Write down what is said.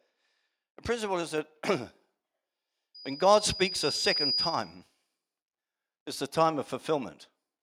The principle is that when God speaks a second time, it's the time of fulfillment.